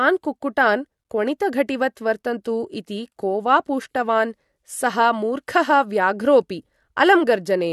इमान् कुक्कुटान् क्वणितघटीवत् वर्तन्तु इति को वा पूष्टवान्? सः मूर्खः व्याघ्रोपि! अलं गर्जनेन!